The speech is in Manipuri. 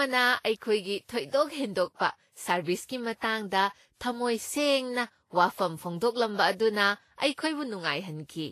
ꯑꯃꯅ ꯑꯩꯈꯣꯏꯒꯤ ꯊꯣꯏꯗꯣꯛ ꯍꯦꯟꯗꯣꯛꯄ ꯁꯔꯕꯤꯁꯀꯤ ꯃꯇꯥꯡꯗ ꯊꯝꯃꯣꯏ ꯁꯦꯡꯅ ꯋꯥꯐꯝ ꯐꯣꯡꯗꯣꯛꯂꯝꯕ ꯑꯗꯨꯅ ꯑꯩꯈꯣꯏꯕꯨ ꯅꯨꯡꯉꯥꯏꯍꯟꯈꯤ ꯫